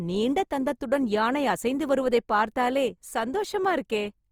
நீண்ட தந்தத்துடன் யானை அசைந்து வருவதைப் பார்த்தாலே சந்தோஷமா இருக்கே...